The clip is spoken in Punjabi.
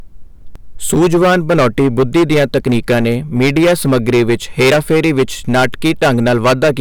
ਸੂਝਵਾਨ ਬਨਾਉਟੀ ਬੁੱਧੀ ਦੀਆਂ ਤਕਨੀਕਾਂ ਨੇ ਮੀਡੀਆ ਸਮੱਗਰੀ ਵਿੱਚ ਹੇਰਾਫੇਰੀ ਵਿੱਚ ਨਾਟਕੀ ਢੰਗ ਨਾਲ ਵਾਧਾ